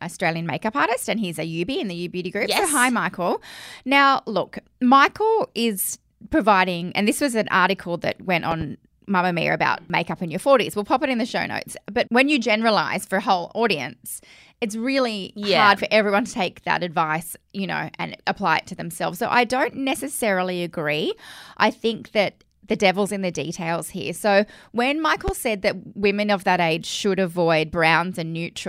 Australian makeup artist, and he's a UB in the You Beauty Group. Yes. So hi, Michael. Now, look, Michael is providing, and this was an article that went on Mamma Mia about makeup in your 40s. We'll pop it in the show notes. But when you generalize for a whole audience, it's really yeah. hard for everyone to take that advice, you know, and apply it to themselves. So I don't necessarily agree. I think that the devil's in the details here. So when Michael said that women of that age should avoid browns and